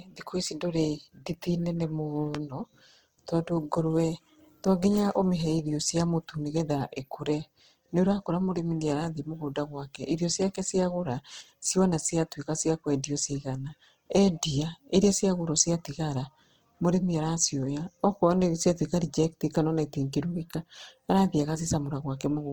thikũ ici ndũrĩ nditi nene mũno, tondũ ngũrũwe tonginya ũmĩhe irio cia mũtu nĩgetha ĩkũre. Nĩũrakora mũrĩmi nĩ arathiĩ mũgũnda gwake irio ciake cia gũra ciona ciatuĩka cia kwendio ciagana, endia iria ciagũrwo ciatigara, mũrĩmi aracioya okoo ciatuĩka reject kana ona itingĩrugĩka, arathiĩ agacicamũra gwake